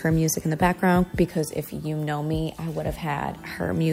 her music in the background because if you know me, I would have had her music